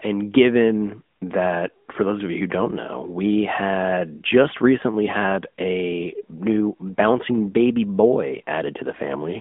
and given that, for those of you who don't know, we had just recently had a new bouncing baby boy added to the family,